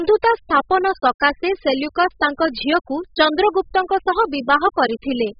ବନ୍ଧୁତା ସ୍ଥାପନ ସକାଶେ ସେଲ୍ୟୁକସ୍‌ ତାଙ୍କ ଝିଅକୁ ଚନ୍ଦ୍ରଗୁପ୍ତଙ୍କ ସହ ବିବାହ କରିଥିଲେ ।